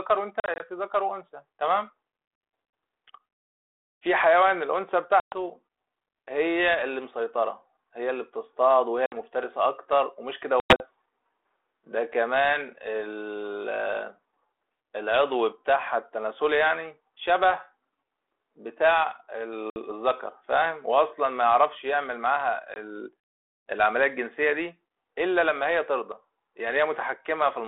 ذكر وانثى في ذكر وانثى تمام في حيوان الانثى بتاعته هي اللي مسيطره هي اللي بتصطاد وهي المفترسه اكتر ومش كده وبس ده كمان ال- آه، العضو بتاعها التناسلي يعني شبه بتاع ال- الذكر فاهم واصلا ما يعرفش يعمل معاها العمليه الجنسيه دي الا لما هي ترضى يعني هي متحكمه في